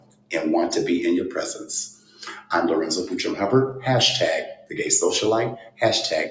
and want to be in your presence. I'm Lorenzo Buttram Hubbard, hashtag the gay socialite, hashtag